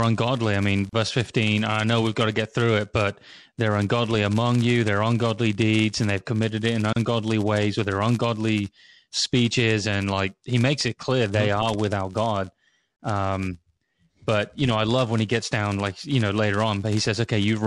ungodly. I mean, verse 15, I know we've got to get through it, but they're ungodly among you. They're ungodly deeds, and they've committed it in ungodly ways, or they're ungodly speeches and like he makes it clear they mm-hmm. are without God. Um, but you know, I love when he gets down like you know later on. But he says, "Okay, you've